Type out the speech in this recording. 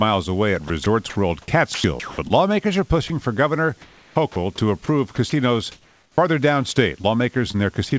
miles away at Resorts World Catskills, but lawmakers are pushing for Governor Hochul to approve casinos Farther downstate, lawmakers and their casino